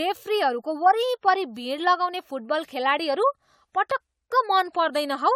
रेफ्रीहरूको वरिपरि भिड लगाउने फुटबल खेलाडीहरू पटक्क मन पर्दैन हौ।